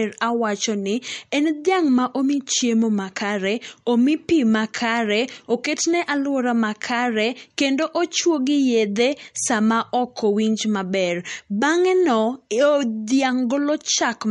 awachoni, en dhiang' ma omi chiemo makare, omi pii makare, oketne aluora makare, kendo ochuogi yedhe sama okowinj maber. Bang'eno dhiang' golo chak